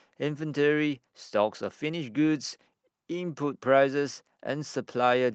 inventory stocks of finished goods input prices and supplier